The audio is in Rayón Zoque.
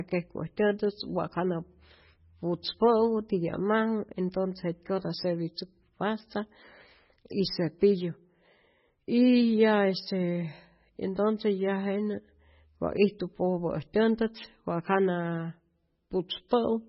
kejku äjtyä ntätz, wa'k jana putzpä'u, titya'maju entonce jetkyota servitzäkpa pasta y cepillo, y ya este entonce ya jenä wa ijtu popo äjtyä ntätz, wa'k jana pu'tzypä'u